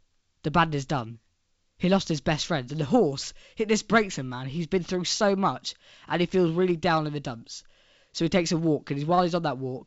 The band is done. He lost his best friend, and the horse. This breaks him, man. He's been through so much, and he feels really down in the dumps. So he takes a walk, and while he's on that walk,